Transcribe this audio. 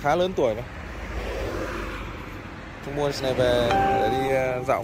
khá lớn tuổi rồi chú mua xe này về để đi à, dạo